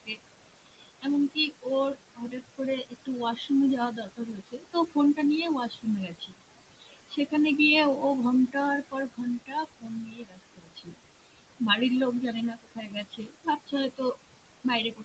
থাকে এমনকি ওর হঠাৎ করে একটু ওয়াশরুমে যাওয়া দরকার হয়েছে তো ফোনটা নিয়ে ওয়াশরুমে গেছে সেখানে গিয়ে ও ঘন্টার পর ঘন্টা ফোন নিয়েই ব্যস্ত আছে বাড়ির লোক জানে না কোথায় গেছে ভাবছে হয়তো বাইরে কোথাও